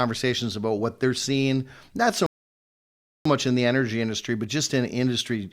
conversations about what they're seeing, not so much in the energy industry, but just in industry